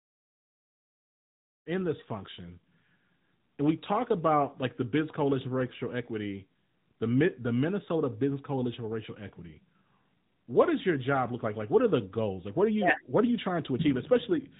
in this you're in this role you're in this function and we talk about like the biz coalition for racial equity the the Minnesota Business Coalition for Racial Equity. What does your job look like? Like, what are the goals? Like, what are you yeah. what are you trying to achieve? Especially,